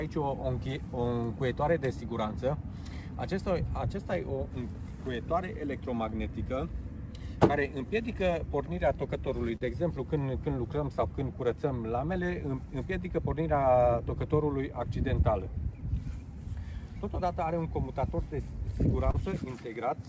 aici o, o încuietoare de siguranță. Acesta, acesta e o încuietoare electromagnetică care împiedică pornirea tocătorului. De exemplu, când, când lucrăm sau când curățăm lamele, împiedică pornirea tocătorului accidental. Totodată are un comutator de siguranță integrat